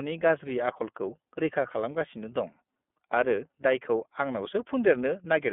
गाज्रि आखलखौ रैखा खालामगासिनो दं आरो दायखौ आंनावसो फुन्देरनो